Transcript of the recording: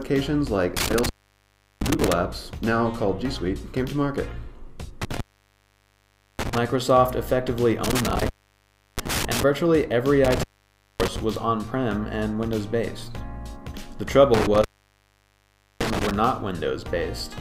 applications like Apps, now called G Suite, came to market. Microsoft effectively virtually every was on-prem and Windows-based. The trouble not Windows-based,